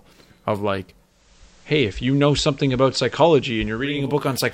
of like hey if you know something about psychology and you're reading a book on